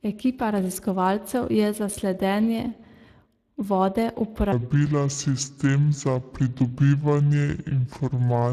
Ekipa raziskovalcev je za sledenje vode uporabila sistem za pridobivanje informacij